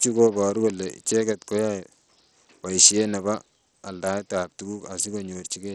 koboru kole icheket koyoe boisiet nebo aldaet ab tuguk asikonyorchigee